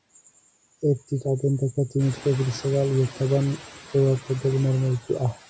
EdTech Caddeynta ka timid Covid sagaal iyo tobbaan Jawaabta: dulmar mawduuc ah